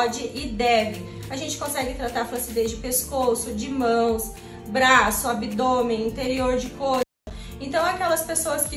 pode e deve. A gente consegue tratar flacidez de pescoço, de mãos, braço, abdômen, interior de coxa. Então, aquelas pessoas que